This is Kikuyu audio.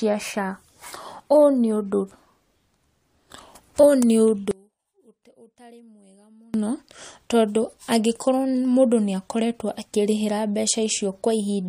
cia SHA. Ũyũ nĩ ũndũ ũyũ nĩ ũndũ mũno tondũ angĩkorwo mũndũ nĩ akoretwo akĩrĩhĩra mbeca icio kwa ihinda